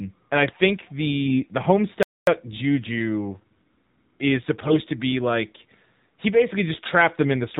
and I think the the Homestuck Juju is supposed to be like he basically just trapped them in the story